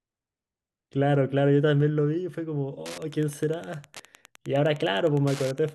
Claro, claro, yo también lo vi y fue como, oh, ¿quién será? Y ahora, claro, pues me acordé de